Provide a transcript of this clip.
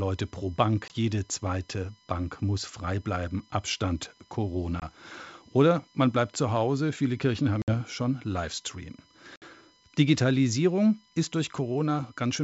Leute pro Bank. Jede zweite Bank muss frei bleiben. Abstand, Corona. Oder man bleibt zu Hause. Viele Kirchen haben ja schon Livestream. Digitalisierung ist durch Corona ganz schön